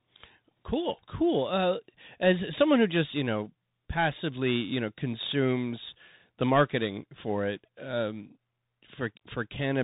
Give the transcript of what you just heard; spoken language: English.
Cool, cool. Uh, as someone who just you know passively you know consumes the marketing for it. Um, for for cannabis,